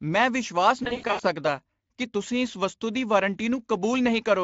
ਮੈਂ ਵਿਸ਼ਵਾਸ ਨਹੀਂ ਕਰ ਸਕਦਾ ਕਿ ਤੁਸੀਂ ਇਸ ਵਸਤੂ ਦੀ ਵਾਰੰਟੀ ਨੂੰ ਕਬੂਲ ਨਹੀਂ